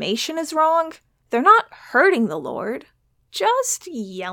is wrong, they're not hurting the Lord, just yelling